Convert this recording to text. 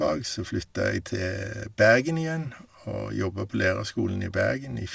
så flytta jeg til Bergen igjen og jobba på Lærerskolen i Bergen i